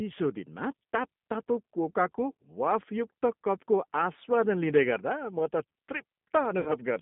चिसो दिनमा तात्तातो कोकाको वाफयुक्त कपको आस्वादन लिँदै गर्दा म त तृप्त अनुभव